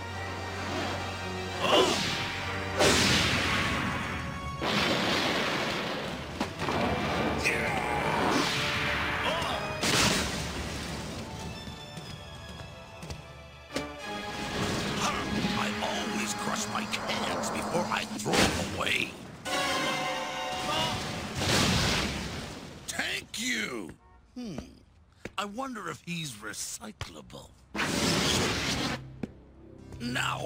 Thank you. Hmm. I wonder if he's recyclable. Now